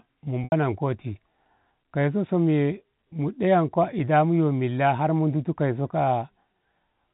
mu mankoti kaiso som ye mu deyan ko yo idamu yo milla har mu ditu kaiso ka. a